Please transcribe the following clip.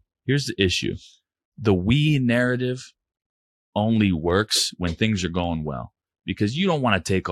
Here's the issue. The we narrative only works when things are going well because you don't want to take